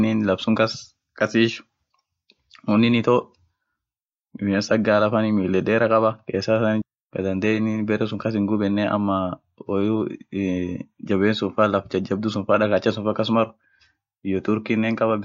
inin laf sun kas-kas ish wonin itoo, biness ak gala fan mil dedera kaba, kesan isanin ka dandee bare sun kas hingubenne ama woyu hii jaben sun fa laf jajabdu sun fa dakacha sun fa kas mar iyo turkinen hinkaba,